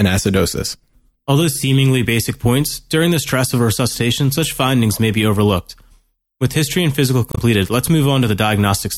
and acidosis. Although seemingly basic points, during the stress of resuscitation, such findings may be overlooked. With history and physical completed, let's move on to the diagnostic